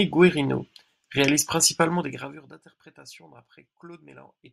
Guérineau réalise principalement des gravures d'interprétation d'après Claude Mellan et